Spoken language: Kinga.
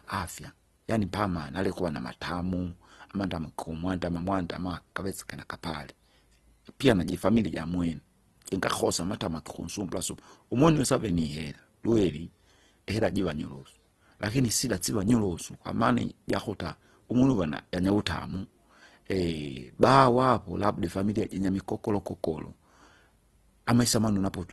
afya, yaani pama nalikuwa namatamu, amandame kumwanda mwandama, kavisike nakapale, pia najifamilia ijamwene, jngakosa amatamaki ukunsumbula subu. Umunu isave nihera, lweri, ihera jiva nyorosu, lakini sila sira siva nyorosu, kwamaana ijakuta, umunu ivona anyavutamu, bawa hapo labda ifamilia jinyamikokolo kokolo, amaisa manunu apotu